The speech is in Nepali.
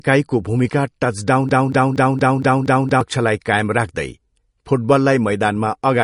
एकाइको भूमिका टचडाउन लक्ष्यलाई कायम राख्दै फुटबललाई मैदानमा अगाडि